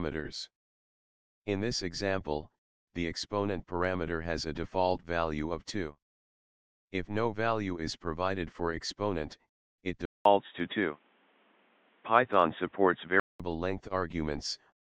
parameters. In this example, the exponent parameter has a default value of 2. If no value is provided for exponent, it defaults to 2. Python supports variable length arguments,